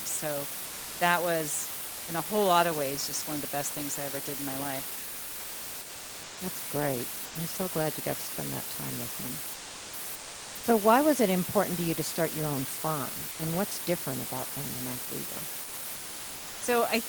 So that was, in a whole lot of ways, just one of the best things I ever did in my life. That's great. I'm so glad you got to spend that time with him. So, why was it important to you to start your own firm? And what's different about Vandenack Weaver? So I